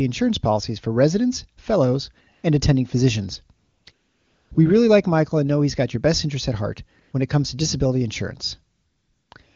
insurance policies for residents, fellows, and attending physicians. We really like Michael and know he's got your best interests at heart when it comes to disability insurance.